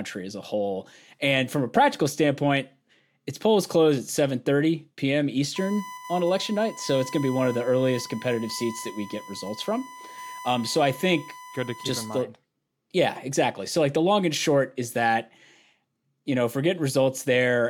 country as a whole. And from a practical standpoint, its polls close at 7:30 p.m. Eastern on election night, so it's going to be one of the earliest competitive seats that we get results from. Um, so I think good to keep in mind. The, yeah, exactly. So like the long and short is that you know, if we're getting results there